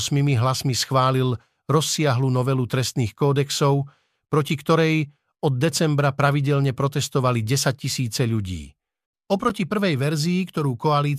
hlasmi schválil rozsiahlu novelu trestných kódexov, proti ktorej od decembra pravidelne protestovali 10 tisíce ľudí. Oproti prvej verzii, ktorú koalícia